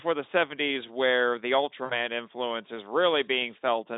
before the '70s, where the Ultraman influence is really being felt, and